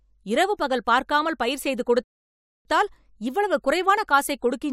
இரவு பகல் பார்க்காமல் பயிர் செய்து கொடுத்தால் இவ்வளவு குறைவான காசை